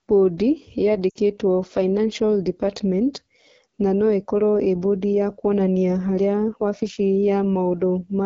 mbũndi yandĩkĩtwo finacial department. Na no ĩkorwo ĩ mbũndi ya kuonania harĩa wabici ya maũndũ ma